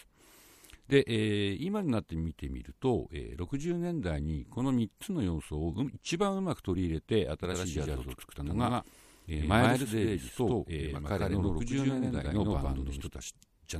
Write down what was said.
で、えー、今になって見てみると、えー、60年代にこの3つの要素を一番うまく取り入れて新しいジャズを作ったのが、えー、マイルス・デイビスと、えーま彼の60年代のバンドの人たちじゃ